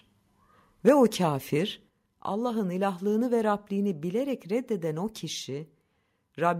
Ve o kafir, Allah'ın ilahlığını ve Rabliğini bilerek reddeden o kişi,